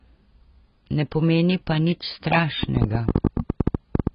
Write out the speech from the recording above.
Ne pomeni pa nič strašnega.